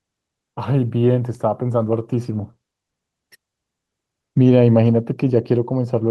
Ay, bien, te estaba pensando hartísimo. Mira, imagínate que ya quiero comenzar lo